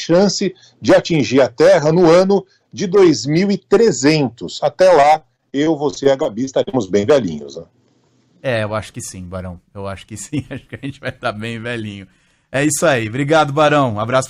chance de atingir a Terra no ano de 2300. Até lá, eu, você e a Gabi estaremos bem velhinhos. Né? É, eu acho que sim, Barão. Eu acho que sim, acho que a gente vai estar bem velhinho. É isso aí. Obrigado, Barão. Um abraço